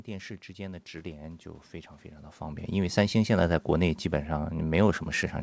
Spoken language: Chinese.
电视之间的直连就非常非常的方便，因为三星现在在国内基本上没有什么市场